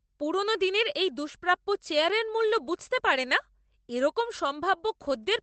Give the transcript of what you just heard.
পুরনো দিনের এই দুষ্প্রাপ্য চেয়ারের মূল্য বুঝতে পারে না এরকম সম্ভাব্য খদ্দের